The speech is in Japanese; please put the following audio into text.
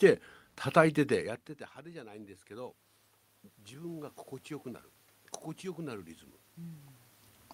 て叩いててやってて派手じゃないんですけど自分が心地よくなる心地よくなるリズム、うん、